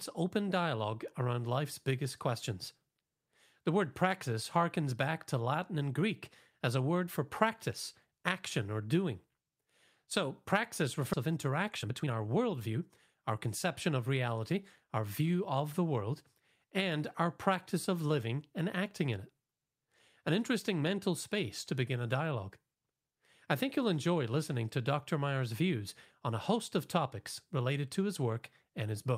open dialogue around life's biggest questions. The word praxis harkens back to Latin and Greek as a word for practice, action, or doing. So, praxis refers of interaction between our worldview, our conception of reality, our view of the world, and our practice of living and acting in it. An interesting mental space to begin a dialogue. I think you'll enjoy listening to Dr. Meyer's views on a host of topics related to his work and his